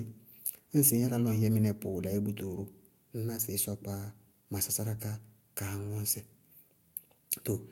Ñŋsɩ ŋ yála lɔ ŋ yɛ mɩnɛ bʋʋlɛ ayé bʋtooro, ŋñná sí ɩsɔɔ kpáa masásárá ká, kaá ŋɔñsɩ. Too